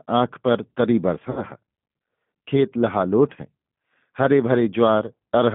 आंख पर तरी बरसा रहा खेत लहालोट हैं हरे भरे ज्वार